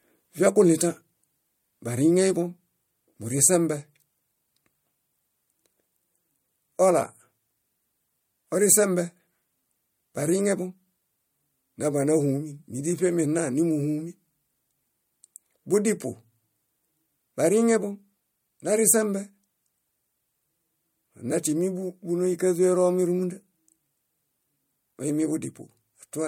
viakulitã, bariŋeiḃom, burĩsembe. Ola, orĩsembe, bariŋeḃom, nóḃanohumin. Míźiṗemi nna númuhumin. Budipu, bariŋeiḃom, narĩsembe, munatimi búnoikaźu eromi húmunda, moimibudipu atuale.